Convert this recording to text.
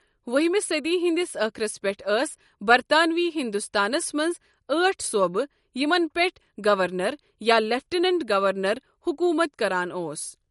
وُہمہِ صٔدی ہِنٛدِس ٲخرس پٮ۪ٹھ ٲسۍ برطانوی ہِنٛدُستانس منٛز ٲٹھ صوٖبہٕ یِمن پیٹھ گَورنَر یا لٮ۪فٹینینٛٹ گَورنر حكوٗمت کران اوس۔